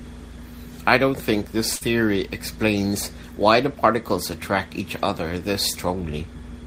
I don't think this theory explains why the particles attract each other this strongly.